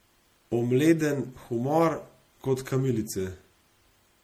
Omleden humor, kot kamilice.